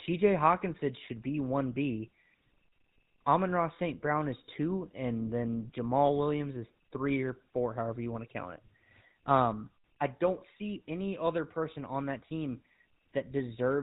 T.J. Hockenson should be one B. Amon-Ra St. Brown is two, and then Jamaal Williams is three or four, however you want to count it. Um, I don't see any other person on that team that deserves